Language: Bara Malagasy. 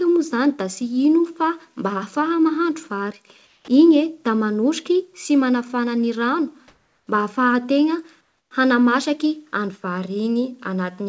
moa zany da tsy ino fa mba ahafaha mahandro vary. Igny e da manosiky sy manafana ny rano mba ahafahan-tegna hanamasaky an'ny vary igny agnatiny